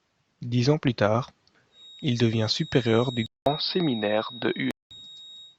Dix ans plus tard, il devient supérieur du grand séminaire de Hué.